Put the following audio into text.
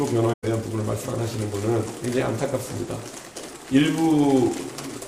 변화에 대한 부분을 말씀 안 하시는 분은 굉장히 안타깝습니다. 일부